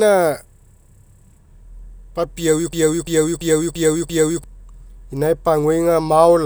papiaui inae paguai aga mao